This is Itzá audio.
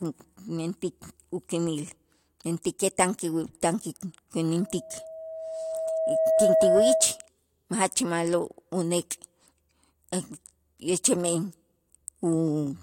mentik ukimil, mentäkej tan kiw tan kikänäntik y kin ti uyich jach ma'lo' unek' chemen u-